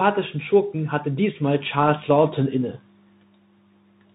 psychopathischen Schurken hatte diesmal Charles Laughton inne.